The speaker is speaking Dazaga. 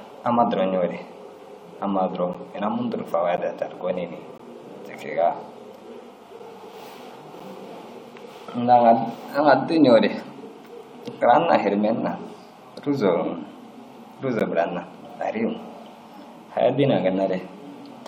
amma duro ñoore ammaa duro ina mundu ru fawaada taar gonii ni. Ti kegaa inada aŋ, aŋ addi ñoore karan na hirimen na rûza uŋ. Rûza buran na arii uŋ haya dîne ŋa ginna re